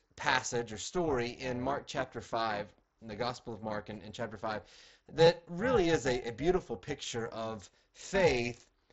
passage or story in Mark chapter five, the Gospel of Mark, in, in chapter five, that really is a, a beautiful picture of faith